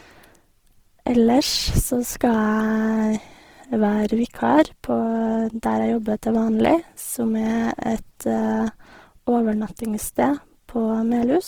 Ellers så skal jeg være vikar på der jeg jobber til vanlig, som er et overnattingssted på Melhus.